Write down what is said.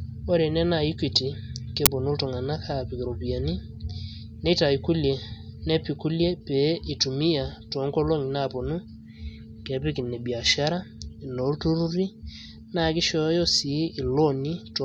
ore ene naa equity keponu iltung`anak apik iropiyiani neitayu kulie nepik kulie peyie eitumia too nkolong`i naaponu kepik ine biashara inolturruri naa kishooyo sii ilooni